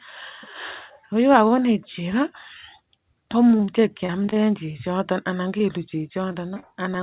yekokonech cheko ko imuche kiamden chechoton anan kelu chechoton nii anan